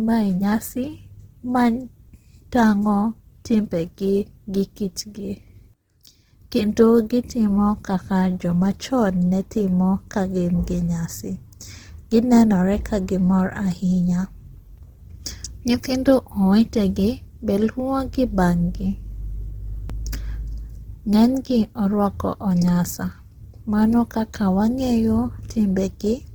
mae nyasi matang'o timbegi gi kitgi. Kendo gitimo kaka jomachon netimo kagin gi nyasi. Ginenore ka gimore ahinya. Nyithindo owetegi be luo bang'gi.Ng'enygi orwako onyasa mano kaka wang'eyo timbegi